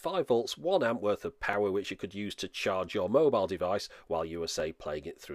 5 volts, 1 amp worth of power which you could use to charge your mobile device while you were, say, playing it through